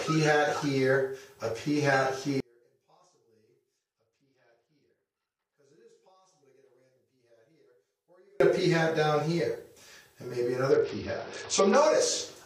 a p hat here, a p hat here, and possibly a p hat here. Because it is possible to get a random p hat here, or even a p hat down here, and maybe another p hat. So notice,